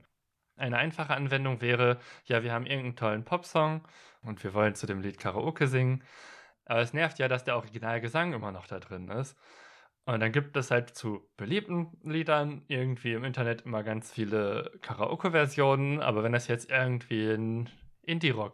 Eine einfache Anwendung wäre, ja, wir haben irgendeinen tollen Popsong und wir wollen zu dem Lied Karaoke singen. Aber es nervt ja, dass der Originalgesang immer noch da drin ist. Und dann gibt es halt zu beliebten Liedern irgendwie im Internet immer ganz viele Karaoke-Versionen. Aber wenn das jetzt irgendwie ein Indie-Rock-Song